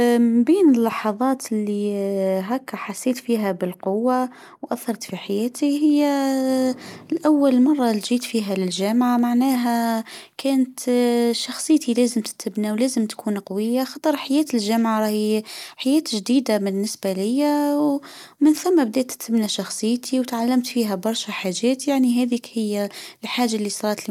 بين اللحظات إللي هكا حسيت فيها بالقوة وأثرت في حياتي: هي لأول مره لجيت فيها للجامعة معناها كانت شخصيتي لأزم تتبنى ولازم تكون قوية خطر حياة الجامعة راي حياة جديدة بالنسبة ليا ومن ثم بدأت تتبني شخصيتي وتعلمت فيها برشا حاجات يعني هديك هيا الحاجة إللي صارت